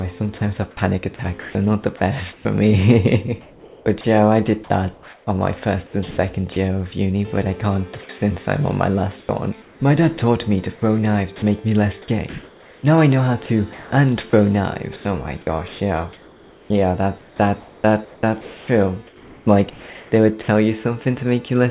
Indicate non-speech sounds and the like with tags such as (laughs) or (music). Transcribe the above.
I sometimes have panic attacks, so not the best for me. (laughs) but yeah, I did that on my first and second year of uni, but I can't since I'm on my last one. My dad taught me to throw knives to make me less gay. Now I know how to and throw knives, oh my gosh, yeah. Yeah, that, that, that, that's true. Like, they would tell you something to make you less